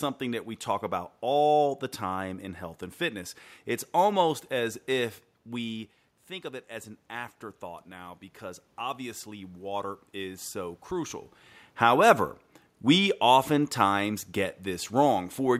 something that we talk about all the time in health and fitness. It's almost as if we think of it as an afterthought now because obviously water is so crucial. However, we oftentimes get this wrong. For